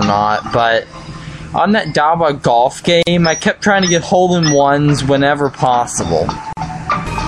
not, but on that Dawa golf game, I kept trying to get hole-in-ones whenever possible.